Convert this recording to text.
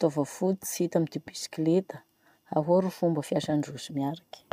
fitaova fototsy hita amy bisikileta? Ahoa ro fomba fiasandrozy miaraky?